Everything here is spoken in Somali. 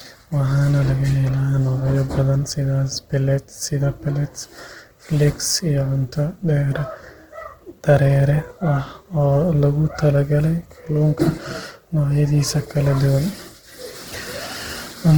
waxaana laga helaa noocyo badan sida pellets, flakes iyo cunto dareere ah oo loogu talagalay kalluunka noocyadiisa kala duwan.